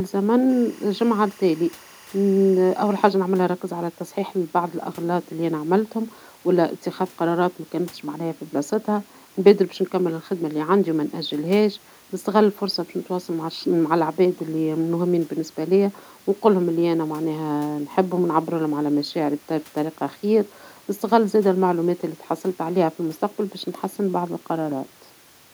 ما شفتهمش من زمان.